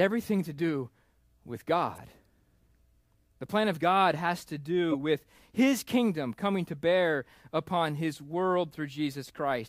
everything to do with God. The plan of God has to do with His kingdom coming to bear upon His world through Jesus Christ.